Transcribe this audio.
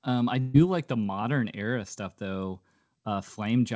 Um, I do like the modern era stuff though, uh, Flame